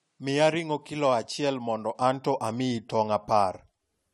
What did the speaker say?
miya ring'o kilo achiel mondo anto amiyi tong' apar